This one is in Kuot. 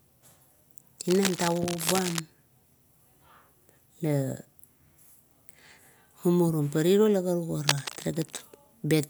Tinan tavukup buam le mumurum, patiro la karukara, bet